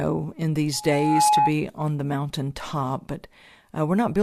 know, in these days to be on the mountain top, but uh, we're not